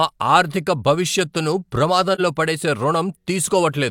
ఆర్థిక భవిష్యత్తును ప్రమాదంలో పడేసే రుణం తీసుకోవట్లేదు!